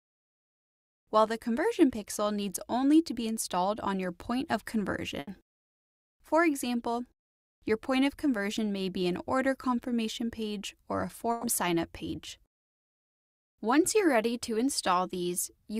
while the conversion pixel needs only to be installed on your point of conversion. For example, your point of conversion may be an order confirmation page or a form sign-up page. Once you're ready to install these, you